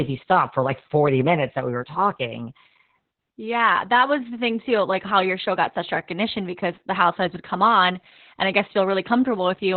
stuff for like 40 minutes that we were talking. Yeah, that was the thing too, like how your show got such recognition because the housewives would come on and I guess feel really comfortable with you